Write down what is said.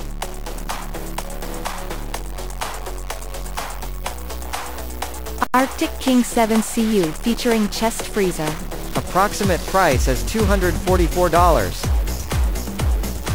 Arctic King 7 CU featuring chest freezer. Approximate price is